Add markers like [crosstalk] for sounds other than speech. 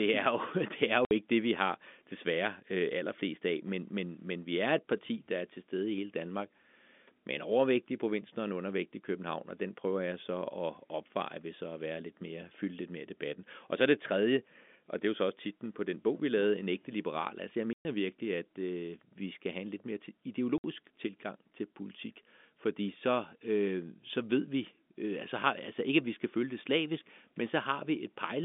det er jo, [laughs] det er jo ikke det, vi har desværre allerflest af, men, men, men vi er et parti, der er til stede i hele Danmark, med en overvægtig i provinsen og en undervægtig København, og den prøver jeg så at opveje ved så at være lidt mere, fylde lidt mere i debatten. Og så det tredje, og det er jo så også titlen på den bog, vi lavede, En ægte liberal. Altså jeg mener virkelig, at øh, vi skal have en lidt mere ideologisk tilgang til politik, fordi så, øh, så ved vi, øh, altså, har, altså ikke at vi skal følge det slavisk, men så har vi et